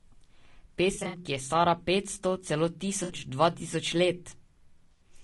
Pesem, ki je stara petsto, celo tisoč, dva tisoč let!